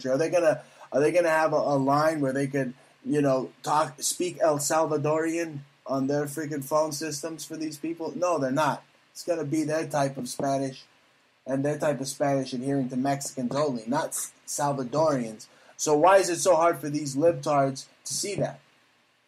Are they gonna are they gonna have a, a line where they could you know talk speak El Salvadorian on their freaking phone systems for these people? No, they're not. It's gonna be their type of Spanish and their type of Spanish adhering to Mexicans only, not Salvadorians. So why is it so hard for these libtards to see that?